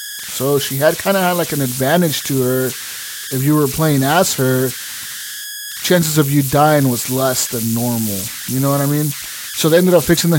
So she had kind of had like an advantage to her if you were playing as her chances of you dying was less than normal. You know what I mean? So they ended up fixing the